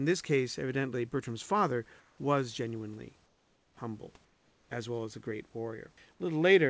in this case, evidently, Bertram's father was genuinely humble, as well as a great warrior. A little later,